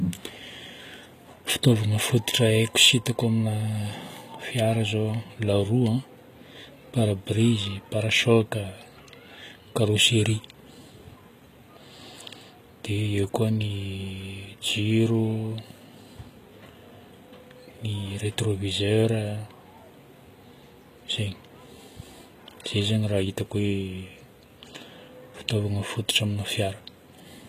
Fitaovagna fototra haiko sy hitako amina fiara zao: la roue, pare-brise, pare choc, carosserie, dia eo koa ny jiro, ny rétroviseur, izay. Izay zagny ny raha hitako hoe fitaovagna fototra amina fiara.